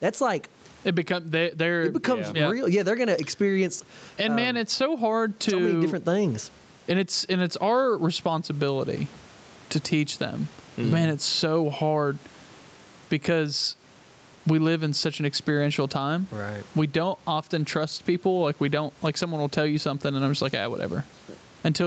that's like it become they they're it becomes yeah. real. Yeah, they're gonna experience. And um, man, it's so hard to so many different things. And it's and it's our responsibility to teach them. Mm-hmm. Man, it's so hard because we live in such an experiential time. Right. We don't often trust people. Like we don't like someone will tell you something, and I'm just like, ah, whatever. Until